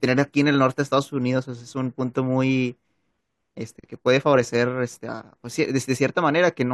tener aquí en el norte de Estados Unidos, o sea, es un punto muy... Este, que puede favorecer, este, a- pues, sí, de, de cierta manera, que